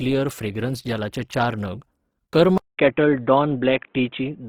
clear fragrance जॅलाचे चार नग, कर्मा कॅटल डॉन ब्लॅक टीचीं